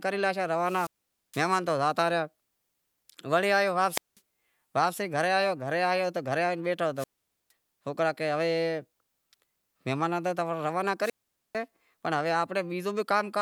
کری لاشا روانا مہمان تو زاتا رہیا وڑی آیو واپسی گھرے، گھرے آیو تو گھرے آئے بیٹھو سوکرا کہیں مہماناں ناں تاں تمیں روانا سے پر ہوے امیں بیزو بھی کام